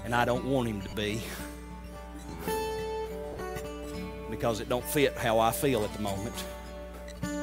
and I don't want him to be. because it don't fit how I feel at the moment.